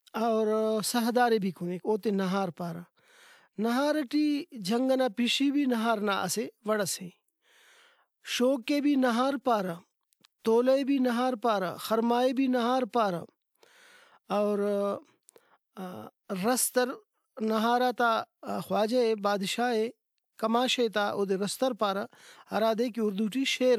اور ساہدارے بھی کُنیک اوتے نہار پارہ نہار ٹی جنگ ئنا پِشی بھی نہار نا اسہ وڑسے شوق ئے بھی نہار پارہ تولہ ئے بھی نہار پارہ خرما ئے بھی نہار پارہ اور رستر نہاراتا خواجہ ئے بادشاہ ئے کماشے تا اودے رستر ہرادے کہ اردو ٹی شیر